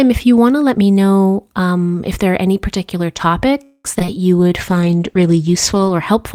if you want to let me know um, if there are any particular topics that you would find really useful or helpful,